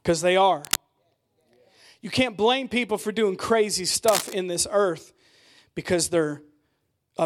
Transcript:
because they are. You can't blame people for doing crazy stuff in this earth because they're